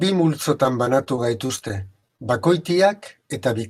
Bi multzotan banatu gaituzte: bakoitiak eta